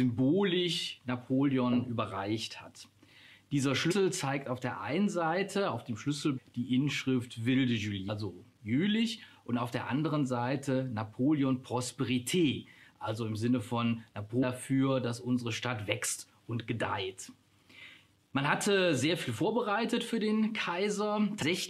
symbolisch Napoleon überreicht hat. Dieser Schlüssel zeigt auf der einen Seite auf dem Schlüsselbart die Inschrift Ville de Julier, also Jülich, und auf der anderen Seite Napoleon Prosperité, also im Sinne von Napoleon, dafür, dass unsere Stadt wächst und gedeiht. Man hatte sehr viel vorbereitet für den Kaiser. Tatsächlich